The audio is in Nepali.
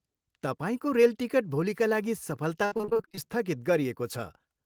तपाईँको रेल टिकट भोलिका लागि सफलतापूर्वक स्थगित गरिएको छ।